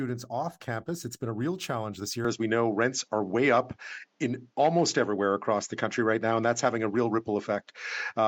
students off campus. It's been a real challenge this year, as we know, rents are way up in almost everywhere across the country right now, and that's having a real ripple effect